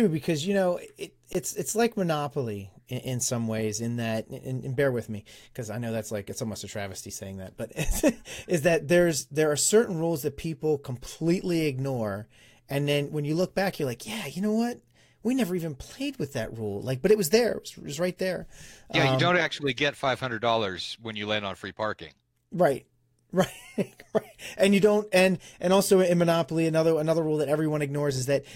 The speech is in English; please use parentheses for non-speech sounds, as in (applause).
because you know it, it's it's like Monopoly in, in some ways in that and, and bear with me because I know that's like it's almost a travesty saying that, but (laughs) is that there's there are certain rules that people completely ignore, and then when you look back, you're like, yeah, you know what, we never even played with that rule like but it was there it was, it was right there yeah um, you don't actually get $500 when you land on free parking right (laughs) Right, right, and you don't, and and also in Monopoly, another another rule that everyone ignores is that